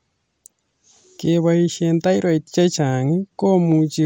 Kepoishe thyroid chechang' komuch